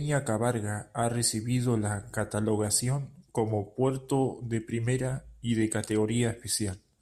Peña Cabarga ha recibido la catalogación como puerto de primera y de categoría especial.